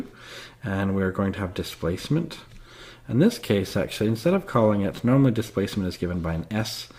And we're going to have displacement. In this case, actually, instead of calling it, normally displacement is given by an s.